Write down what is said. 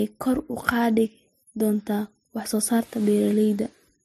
kor u qaadi doontaa wax soo saarka beeralayda.